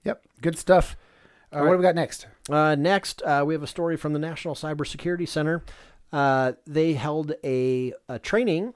Yep, good stuff. Uh, right. What do we got next? Uh, next, uh, we have a story from the National Cybersecurity Center uh, they held a, a, training